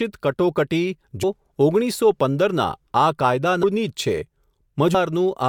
કટોકટી, ઓગણીસો પંદર ના, આ કાયદાના, કુળની જ છે, મઝુમદારનું,